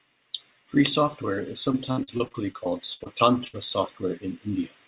Free software is sometimes locally called swatantra software in India.